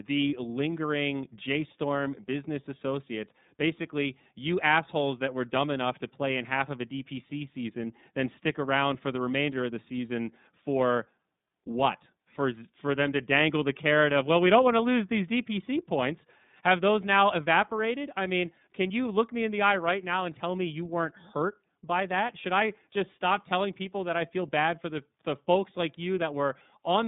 the lingering J.Storm business associates, basically you assholes that were dumb enough to play in half of a DPC season, then stick around for the remainder of the season for what? For for them to dangle the carrot of, well, we don't want to lose these DPC points. Have those now evaporated? I mean, can you look me in the eye right now and tell me you weren't hurt by that? Should I just stop telling people that I feel bad for the, the folks like you that were on